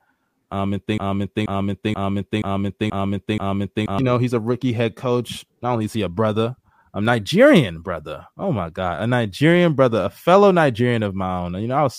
um, and things you know he's a rookie head coach. Not only is he a brother, a Nigerian brother. Oh my god, a Nigerian brother, a fellow Nigerian of my own. You know, I was